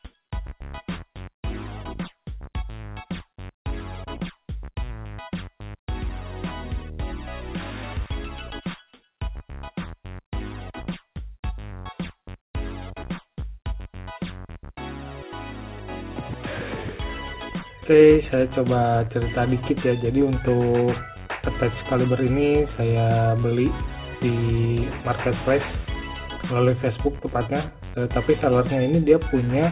Cafe saya coba cerita dikit ya jadi untuk attach caliber ini saya beli di marketplace melalui Facebook tepatnya eh, tapi sellernya ini dia punya